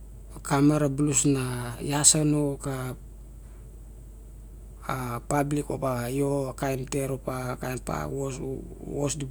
Kama rer bulus na ias sano ka pablik opa io a kaen tet opa vos di